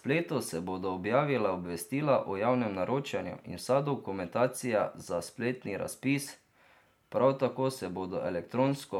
spletu se bodo objavila obvestila o javnem naročanju in vsa dokumentacija za spletni razpis, prav tako se bodo elektronsko